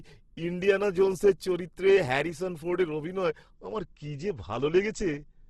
Indiana জোন্সের চরিত্রে Harrison ফোর্ডের অভিনয় আমার কী যে ভালো লেগেছে!